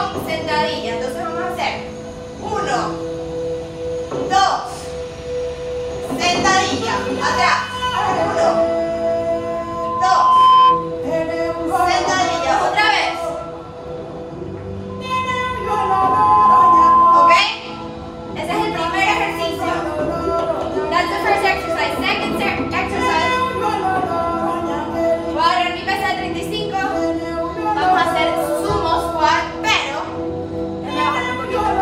con sentadilla. Entonces vamos a hacer uno, dos, sentadilla, atrás.